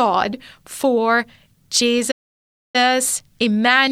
God for Jesus, Emmanuel,